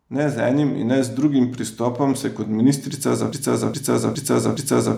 Ne z enim in ne z drugim pristopom se kot ministrica za je